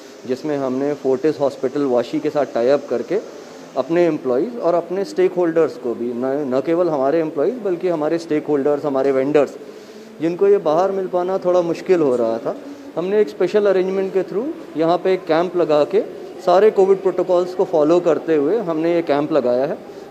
जिसमें हमने Fortis hospital Vashi के साथ टाइप करके अपने एम्प्लॉयज़ और अपने स्टेक होल्डर्स को भी न केवल हमारे एम्प्लॉयज़ बल्कि हमारे स्टेक होल्डर्स हमारे वेंडर्स जिनको ये बाहर मिल पाना थोड़ा मुश्किल हो रहा था हमने एक स्पेशल अरेंजमेंट के थ्रू यहाँ पे एक कैंप लगा के सारे कोविड प्रोटोकॉल्स को फॉलो करते हुए हमने ये कैंप लगाया है